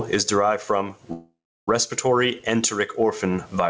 is derived from "respiratory enteric orphan